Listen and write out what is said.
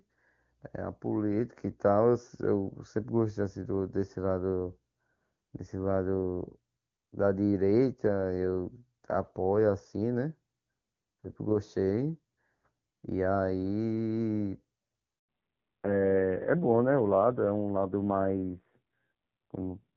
é, a política e tal, eu, s- eu sempre gostei assim, do, desse lado, desse lado da direita, eu apoio assim, né? Sempre gostei. E aí. É, é bom, né? O lado é um lado mais como